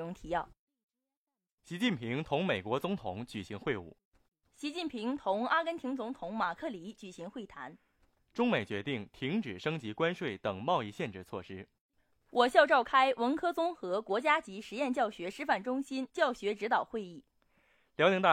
容提要：习近平同美国总统举行会晤；习近平同阿根廷总统马克里举行会谈；中美决定停止升级关税等贸易限制措施；我校召开文科综合国家级实验教学示范中心教学指导会议；辽宁大